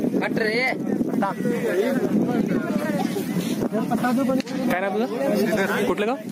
కట్టరే काय ना तुझं कुठलं